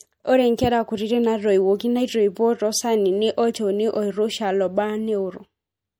Ore nkere kutiti natoiwoki naitoipo tosanini olchoni oirusha lobaa neoro.